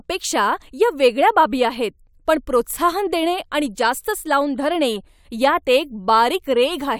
अपेक्षा या वेगळ्या बाबी आहेत, पण प्रोत्साहन देणे आणि जास्तच लावून धरणे यात एक बारीक रेघ